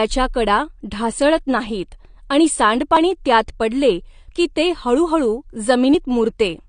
कडा ढासळत नाहीत आणि सांडपाणी त्यात पडले की ते हळूहळू जमिनीत मुरते.